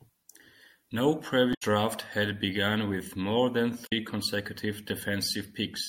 No previous draft had begun with more than three consecutive defensive picks.